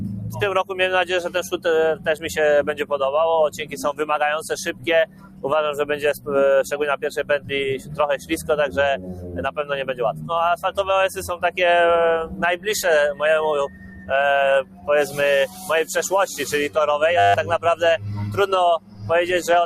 w tym roku miejmy nadzieję, że ten szut e, też mi się będzie podobał. Odcinki są wymagające, szybkie. Uważam, że będzie e, szczególnie na pierwszej pętli trochę ślisko, także na pewno nie będzie łatwo. No, asfaltowe OS-y są takie e, najbliższe mojemu e, powiedzmy mojej przeszłości, czyli torowej, tak naprawdę trudno powiedzieć, że